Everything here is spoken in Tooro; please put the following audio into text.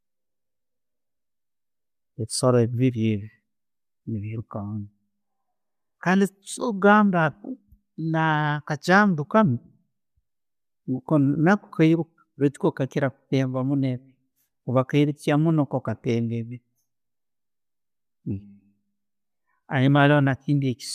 ebisoro ebiibiiri ebyo, kale nikyo ogamba na kagyango kanu nako kairuka baitu ko kakira munno kutemba emiiti, tekairuka munno, ko katemba emiiti. Haroho ne'kindi